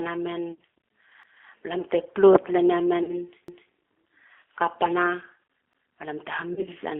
namen. lam te float lene men. kapana bam lam te ha mill talana